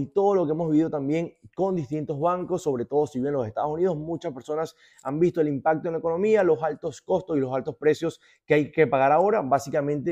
todo lo que hemos vivido también con distintos bancos, sobre todo si bien los Estados Unidos muchas personas han visto el impacto en la economía, los altos costos y los altos precios que hay que pagar ahora, básicamente